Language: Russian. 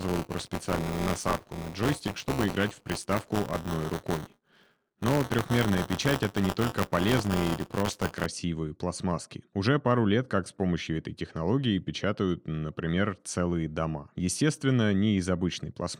про специальную насадку на джойстик, чтобы играть в приставку одной рукой. Но трехмерная печать — это не только полезные или просто красивые пластмасски. Уже пару лет как с помощью этой технологии печатают, например, целые дома. Естественно, не из обычной пластмассы,